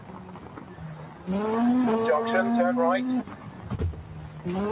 Junction, turn right.